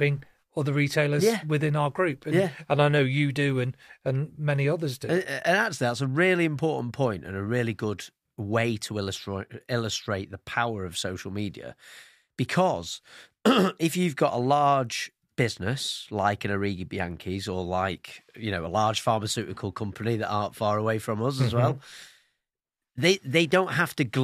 other retailers yeah. within our group. And, yeah. and I know you do, and and many others do. And, and that's that's a really important point and a really good way to illustrate illustrate the power of social media, because if you've got a large business like an Origi Bianchi's or like you know a large pharmaceutical company that aren't far away from us as mm-hmm. well they they don't have to